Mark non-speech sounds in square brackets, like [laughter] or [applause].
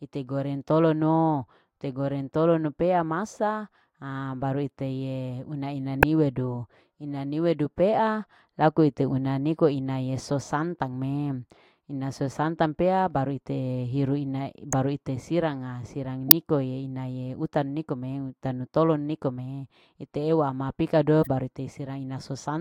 ite goreng tolono ite goreng tolono pea masa [hesitation] baru iteye una ina niwedu ina niwedu pea laku ite una niko inaye sosantang mem ina sosantang pea baru ite hiru ina baru ite siranga. sirange nikoye inae utanu nikome utanu tolo nikome iteu ama pikadu baru te sira ina so